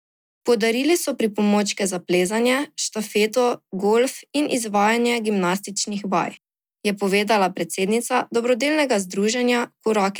Podarili so pripomočke za plezanje, štafeto, golf in izvajanje gimnastičnih vaj, je povedala predsednica dobrodelnega združenja Koraki